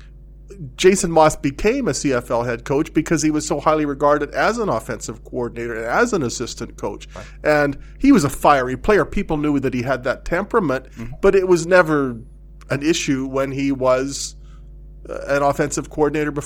Jason Maas became a CFL head coach because he was so highly regarded as an offensive coordinator and as an assistant coach. Right. And he was a fiery player. People knew that he had that temperament, mm-hmm. but it was never an issue when he was uh, an offensive coordinator